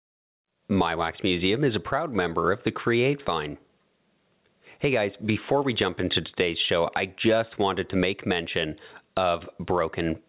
My Wax Museum is a proud member of the Create Vine. Hey guys, before we jump into today's show, I just wanted to make mention of Broken